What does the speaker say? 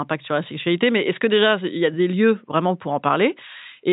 impact sur la sexualité, mais est-ce que déjà, il y a des lieux vraiment pour en parler